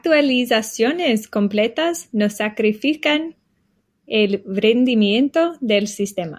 actualizaciones completas no sacrifican el rendimiento del sistema.